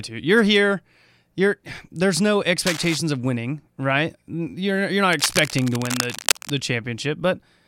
to? You're here. You're there's no expectations of winning, right? You're you're not expecting to win the the championship, but